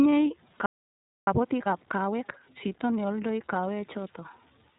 kabotikab kawek chito neoldoi kawechoto